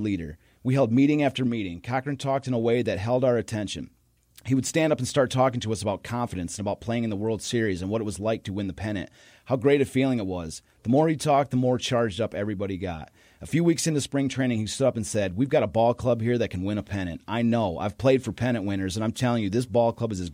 leader. We held meeting after meeting. Cochrane talked in a way that held our attention he would stand up and start talking to us about confidence and about playing in the World Series and what it was like to win the pennant, how great a feeling it was. The more he talked, the more charged up everybody got. A few weeks into spring training, he stood up and said, We've got a ball club here that can win a pennant. I know. I've played for pennant winners, and I'm telling you, this ball club is as